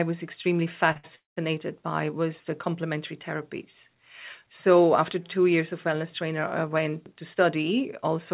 was extremely fascinated by was the complementary therapies. So after two years of wellness trainer, I went to study all